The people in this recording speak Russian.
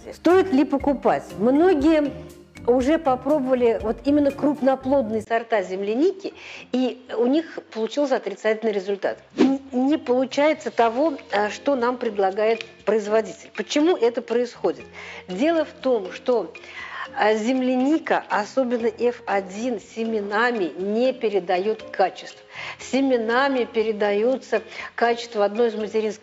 Стоит ли покупать? Многие уже попробовали вот именно крупноплодные сорта земляники, и у них получился отрицательный результат. Не получается того, а, что нам предлагает производитель. Почему это происходит? Дело в том, что а земляника, особенно F1, семенами не передает качеств. Семенами передаются качество одной из материнского